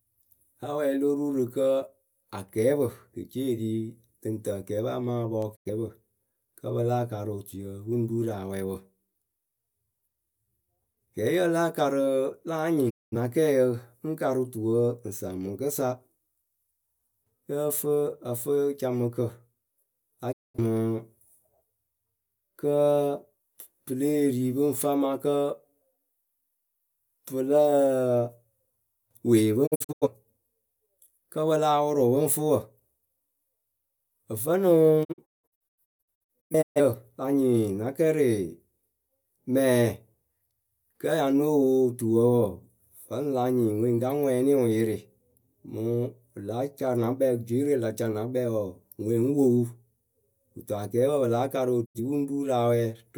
La wɛɛlɩ lo ru rɨ kǝ́ akɛɛpǝ, wɨ ke cee ri tɨŋtǝǝkɛɛpǝ amaa pɔɔkɛɛpǝ. kǝ́ pɨ láa karɨ otuyǝ pɨ ŋ ru rɨ awɛ wǝ Kɛɛyǝ láa karɨɨ láa nyɩŋ na kɛɛyǝ ŋ karɨ tuwǝ ŋ saŋ mɨŋkɨsa Yǝ́ǝ fɨ ǝfɨcamɨkǝ la camɨɨ kǝ́ pɨ lée ri pɨ ŋ fɨ amaa kǝ́. pɨ lǝǝǝ wee pɨ ŋ fɨ wǝ Kǝ́ wɨ láa wʊrʊ wɨ ŋ fɨ wǝ Vǝ́nɨŋ mɛɛyǝ la nyɩŋ na kɛrɩ mɛɛ. kǝ́ ŋ ya nóo wo tuwǝ wɔɔ vǝ́ la nyɩŋ ŋwee ŋ ka ŋwɛɛnɩ wʊ ŋ yɩrɩ. mɨŋ wɨ láa ca na kpɛɛ jwɩɩrǝ we la ca na kpɛɛwɔɔ, ŋwee ŋ wo wɨ Kɨto akɛɛpǝ pɨ láa karɨ pɨ ŋ ru rɨ awɛ